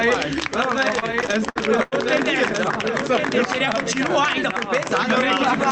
rapaz. Vamos, vamos aí. Vamos aí. Essa é pergunta é dessa. Eu queria continuar ainda, foi pesado. Eu ia continuar na